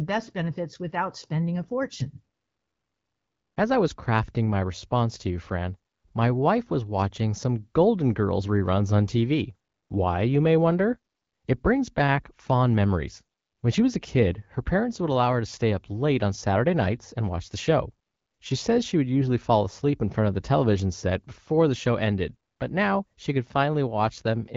best benefits without spending a fortune? As I was crafting my response to you, Fran, my wife was watching some Golden Girls reruns on TV. Why, you may wonder? It brings back fond memories. When she was a kid, her parents would allow her to stay up late on Saturday nights and watch the show. She says she would usually fall asleep in front of the television set before the show ended, but now she could finally watch them